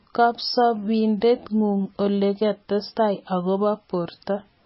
kasopindet nguung olekastai akopa porto